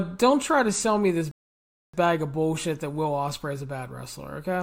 don't try to sell me this bag of bullshit that Will Ospreay is a bad wrestler, okay?